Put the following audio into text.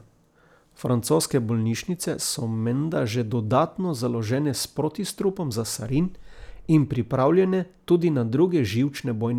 francoske bolnišnice so menda že dodatno založene s protistrupom za sarin in pripravljene tudi na druge živčne bojne